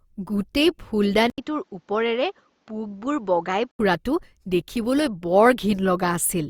গোটেই ফুলদানিটোৰ ওপৰেৰে পোকবোৰ বগাই ফুৰাটো দেখিবলৈ বৰ ঘিণ লগা আছিল।